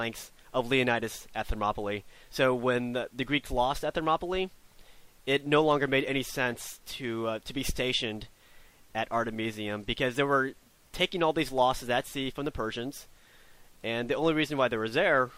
flanks of Leonidas at Thermopylae. So when the, the Greeks lost at Thermopylae, it no longer made any sense to uh, to be stationed at Artemisium because they were taking all these losses at sea from the Persians, and the only reason why they were there